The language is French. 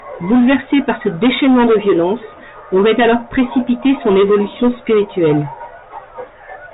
bouleversé par ce déchaînement de violence, aurait alors précipité son évolution spirituelle.